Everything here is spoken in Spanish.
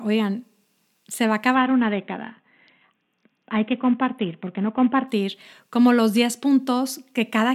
oigan, se va a acabar una década hay que compartir, ¿por qué no compartir? Como los 10 puntos que cada